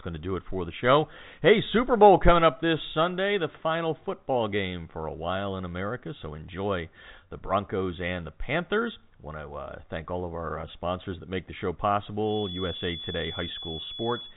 going to do it for the show. Hey, Super Bowl coming up this Sunday, the final football game for a while in America, so enjoy the Broncos and the Panthers. Want to uh, thank all of our uh, sponsors that make the show possible USA Today High School Sports,